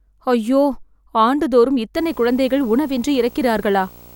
ஐயோ ஆண்டுதோறும் இத்தனை குழந்தைகள் உணவின்றி இறக்கிறார்களா !